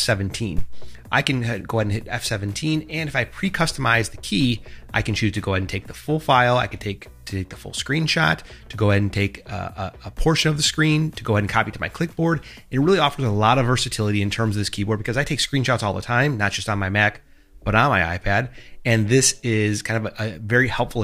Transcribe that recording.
F17, I can go ahead and hit F17. And if I pre-customize the key, I can choose to go ahead and take the full file. I can take to take the full screenshot, to go ahead and take a, a, a, portion of the screen, to go ahead and copy to my clipboard. It really offers a lot of versatility in terms of this keyboard because I take screenshots all the time, not just on my Mac, but on my iPad. And this is kind of a, a very helpful